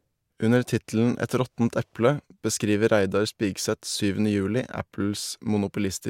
Under tittelen "Et råttent eple" beskriver Reidar Spigseth 7. juli Apples monopolistiske